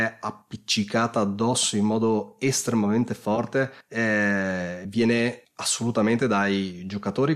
appiccicata addosso in modo estremamente forte, eh, viene assolutamente dai giocatori